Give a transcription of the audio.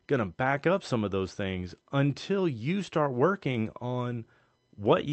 going to back up some of those things until you start working on what